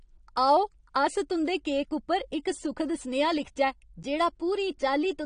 आओ, अस तुं'दे केक उप्पर इक सुखद सनेहा लिखचै, जेह्ड़ा पूरी चाल्ली